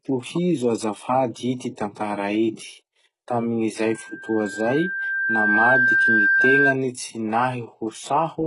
Tohizo azafady ity tantara ity: Tamign'izay fotoa zay, namadiky gny tegnany tsy nahy ho saho